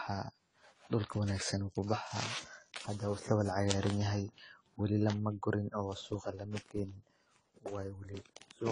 baxaa dhulka wanaagsan ku baxa hadda ula wada cayaarin yahay. Weli la ma gurin oo suuqa la maqayn waay heli suuqa